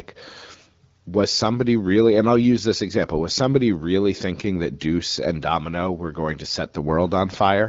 was somebody really, and I'll use this example, was somebody really thinking that Deuce and Domino were going to set the world on fire?